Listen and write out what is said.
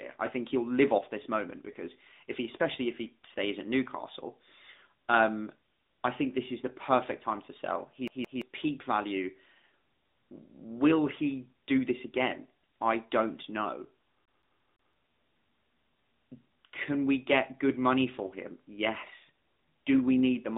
I think he'll live off this moment because if he, especially if he stays at Newcastle, um, I think this is the perfect time to sell. He's peak value. Will he do this again? I don't know. Can we get good money for him? Yes. Do we need the